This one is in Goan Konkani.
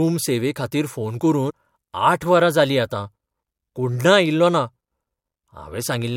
रूम सेवेखातीर फोन करून आठ वरां जालीं आतां, कोण्ण आयिल्लो ना. हावें सांगिल्लें